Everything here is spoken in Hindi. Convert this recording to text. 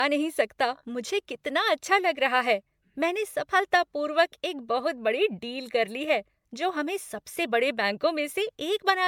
नहीं सकता मुझे कितना अच्छा लग रहा है, मैंने सफलतापूर्वक एक बहुत बड़ी डील कर ली है, जो हमें सबसे बड़े बैंकों में से एक बना